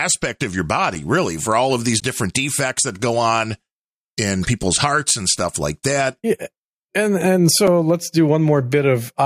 aspect of your body, really, for all of these different defects that go on in people's hearts and stuff like that. Yeah. And and so let's do one more bit of